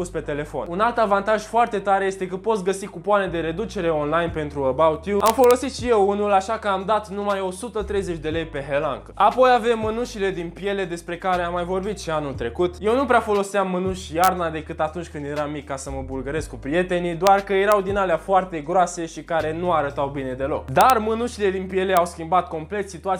pe telefon. Un alt avantaj foarte tare este că poți găsi cupoane de reducere online online pentru About You. Am folosit și eu unul, așa că am dat numai 130 de lei pe Helanca. Apoi avem mânușile din piele despre care am mai vorbit și anul trecut. Eu nu prea foloseam mânuși iarna decât atunci când eram mic ca să mă bulgăresc cu prietenii, doar că erau din alea foarte groase și care nu arătau bine deloc. Dar mânușile din piele au schimbat complet situația